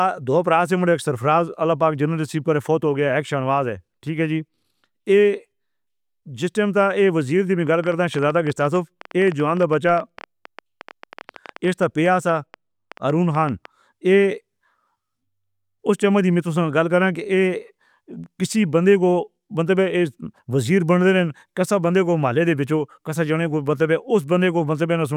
پرا سے ملے۔ اک سرفراز اللہ پاک جنہوں نے فوت ہو گیا۔ اک شاہنواز ہے۔ ٹھیک ہے جی، یہ جس ٹائم کا یہ وزیر دی غلطی ہے شہزادہ کی۔ تاسے اگر یہ جوان دا بچہ اشتیہ پورا سا ارون ہان یہ اُس میں بھی میں تُم سے غلط کر رہا ہاں کہ کسی بندے کو مطلب یہ وزیر بنا دینا۔ کیسا بندے کو مالی دے بچوں کا انتخاب ہوا۔ مطلب اُس بندے کو مطلب